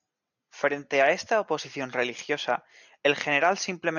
Frente a esta oposición religiosa, el general simplemente